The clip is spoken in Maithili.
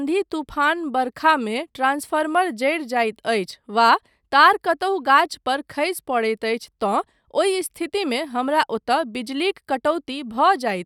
आन्धी तूफान बरखामे ट्रांसफर्मर जरि जाइत अछि वा तार कतहुँ गाछ पर खसि पड़ैत अछि तँ ओहि स्थितिमे हमरा ओतय बिजलीक कटौती भऽ जाइत